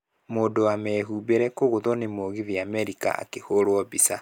Mundu wa mĩhumbĩre kũgũthwo nĩ mũgithi Amerika, akĩhũũrũo mbica.